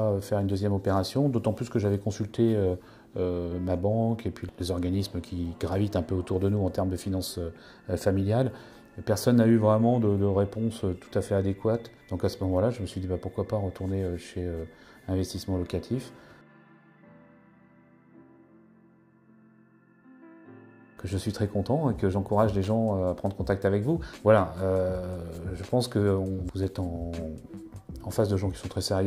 pas faire une deuxième opération, d'autant plus que j'avais consulté euh, ma banque et puis les organismes qui gravitent un peu autour de nous en termes de finances familiales. Personne n'a eu vraiment de, réponse tout à fait adéquate. Donc à ce moment-là, je me suis dit ben, pourquoi pas retourner chez Investissement Locatif. je suis très content et que j'encourage les gens euh, à prendre contact avec vous. Voilà, euh, je pense que vous êtes en, face de gens qui sont très sérieux,